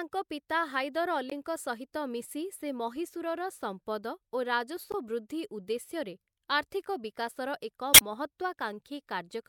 ତାଙ୍କ ପିତା ହାଇଦର ଅଲ୍ଲୀଙ୍କ ସହିତ ମିଶି, ସେ ମହୀଶୂରର ସମ୍ପଦ ଓ ରାଜସ୍ୱ ବୃଦ୍ଧି ଉଦ୍ଦେଶ୍ୟରେ ଆର୍ଥିକ ବିକାଶର ଏକ ମହତ୍ତ୍ୱାକାଂକ୍ଷୀ କାର୍ଯ୍ୟକ୍ରମ